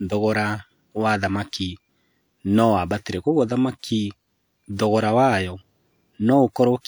thogora wa thamaki no wambatire. Kwoguo thamaki thogora wayo no ũkorwo